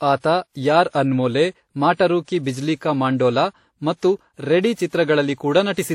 ಆತ ಯಾರ್ ಅನ್ಮೊಲೆ, ಮಾಟರೂ ಕಿ ಬಿಜ್ಲೀ ಕಾ ಮಂಡೋಲಾ ಮತ್ತು ರೆಡಿ ಚಿತ್ರಗಳಲ್ಲಿ ಕೂಡ ನಟಿಸಿದರು.